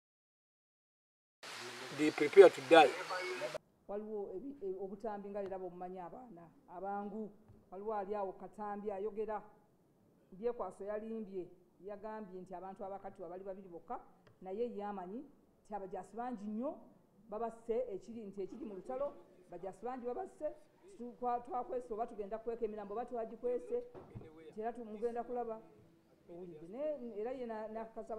waliwo e, obutambi nga leraba omumanyi abaana abangu waliwo ali awo katambi ayogera byekwaso yalimbye yagambye nti abantu abakati wa bali babiri bokka naye yamanyi ti abajasi bangi nnyo babasse ekiri nti ekiri mu lutalo bajasi bangi babasse twakwese oba tugenda kweka emirambo batwagikwese tera mugenda kulaba owulidde era ye nakakasa